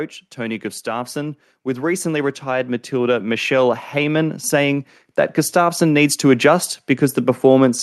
coach Tony Gustavsson, with recently retired Matilda Michelle Heyman saying that Gustavsson needs to adjust because the performance